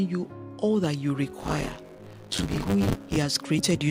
you all that you require to be who He has created you to